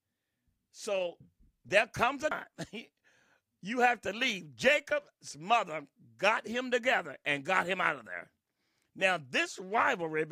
So there comes a time you have to leave. Jacob's mother got him together and got him out of there. Now, this rivalry